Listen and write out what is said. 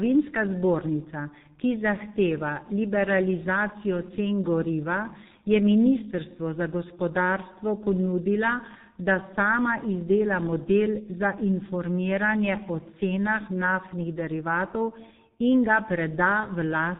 Trgovinska zbornica, ki zahteva liberalizacijo cen goriva, je ministrstvu za gospodarstvo ponudila, da sama izdela model za informiranje o cenah naftnih derivatov in ga preda v last